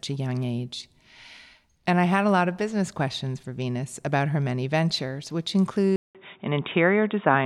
a young age. And I had a lot of business questions for Venus about her many ventures, which include an interior design